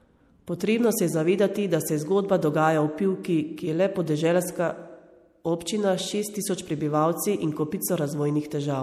Potrebno se je zavedati, da se zgodba dogaja v Pivki, ki je le podeželska občina s šest tisoč prebivalci in kopico razvojnih težav.